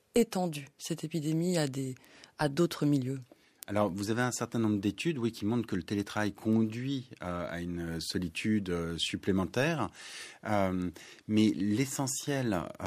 étendu cette épidémie à d'autres milieux? Alors, vous avez un certain nombre d'études, oui, qui montrent que le télétravail conduit euh, à une solitude euh, supplémentaire. Euh, mais l'essentiel